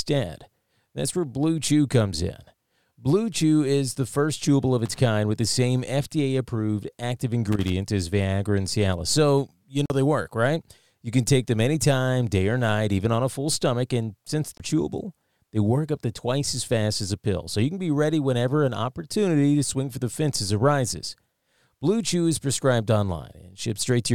instead, that's where Blue Chew comes in. Blue Chew is the first chewable of its kind with the same FDA approved active ingredient as Viagra and Cialis. So, you know they work, right? You can take them anytime, day or night, even on a full stomach. And since they're chewable, they work up to twice as fast as a pill. So you can be ready whenever an opportunity to swing for the fences arises. Blue Chew is prescribed online and shipped straight to